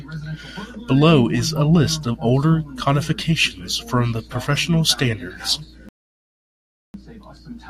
Below is a list of older codifications from the Professional Standards.